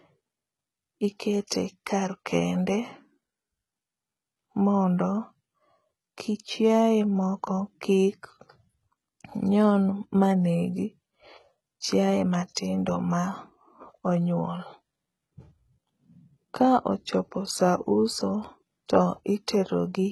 ikete kar kende mondo kik chiae moko kik nyon manegi chiae matindo ma onyuol. ka ochopo sa uso to itero gi